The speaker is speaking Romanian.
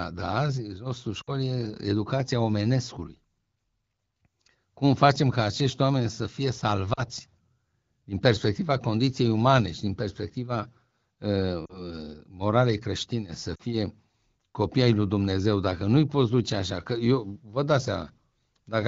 de azi, rostul școlii e educația omenescului. Cum facem ca acești oameni să fie salvați din perspectiva condiției umane și din perspectiva uh, uh moralei creștine, să fie copii ai lui Dumnezeu, dacă nu-i poți duce așa, că eu vă dați seama, dacă